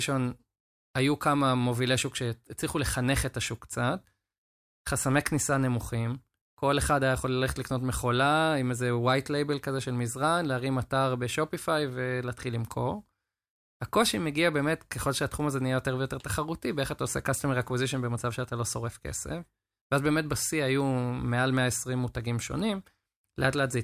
ראשון היו כמה מובילי שוק שהצליחו לחנך את השוק קצת, חסמי כניסה נמוכים, כל אחד היה יכול ללכת לקנות מכולה עם איזה white label כזה של מזרן, להרים אתר בשופיפיי ולהתחיל למכור. הקושי מגיע באמת, ככל שהתחום הזה נהיה יותר ויותר תחרותי, באיך אתה עושה customer acquisition במצב שאתה לא שורף כסף. ואז באמת בשיא היו מעל 120 מותגים שונים, לאט לאט זה